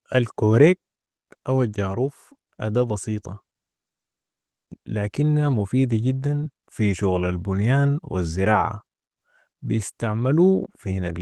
الكوريك او الجاروف أداة بسيطة لكنها مفيدة جدًا في شغل البنيان والزراعه. بيستعملو في نقل